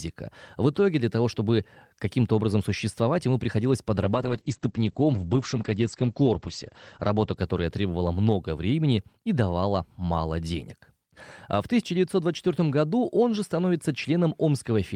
физика. В итоге для того, чтобы каким-то образом существовать, ему приходилось подрабатывать истопником в бывшем кадетском корпусе, работа которая требовала много времени и давала мало денег. А в 1924 году он же становится членом омского